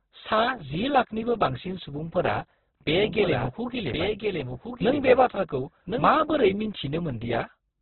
सा 10 लाखनिबो बांसिन सुबुंफोरा बे गेलेमुखौ गेलेबाय। नों बे बाथ्राखौ माबोरै मिन्थिनो मोन्दिया?